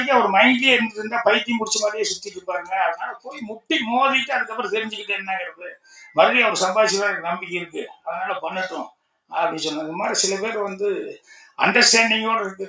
வரைக்கும் அவர் மைண்ட்லேயே இருந்துட்டு இருந்தால் பைத்தியம் முடிச்ச மாதிரியே சுற்றிட்டு இருப்பாருங்க அதனால் போய் முட்டி மோதிட்டு அதுக்கப்புறம் தெரிஞ்சுக்கிட்டு என்னங்கிறது மறுபடியும் அவர் சம்பாதிச்சுதான் நம்பிக்கை இருக்குது அதனால் பண்ணட்டும் அப்படின்னு சொன்ன இந்த மாதிரி சில பேர் வந்து அண்டர்ஸ்டாண்டிங்கோடு